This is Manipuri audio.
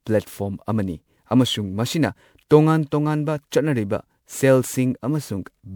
ꯄ꯭ꯂꯦꯠꯐꯣꯔꯝ ꯑꯃꯅꯤ, ꯑꯃꯁꯨꯡ ꯃꯁꯤꯅ ꯇꯣꯉꯥꯟ ꯇꯣꯉꯥꯟꯕ ꯆꯠꯅꯔꯤꯕ ꯁꯦꯜꯁꯤꯡ ꯑꯃꯁꯨꯡ